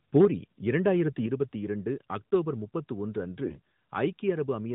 பூரி, இரண்டாயிரத்து இருபத்து இரண்டு, அக்டோபர் முப்பத்து ஒன்று அன்று ஐக்கிய அரபு